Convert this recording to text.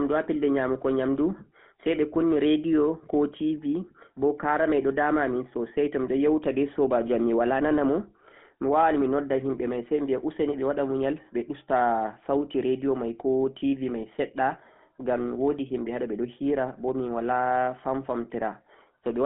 ha pelle nyaamugo nyaamndu, say ɓe kunni radio, ko TV, bo kara may ɗo dama amin soosay to mi ɗo yawta be soobaajo am mi walaa nana yam, mi waawan mi nodda himɓe may say mi biya useni ɓe walaa muyal ɓe usta sawti radio may ko TV may seɗɗa, ngam woodi himɓe ha ɗo ɓe ɗo hira, bo min walaa famfamtira so, ɓe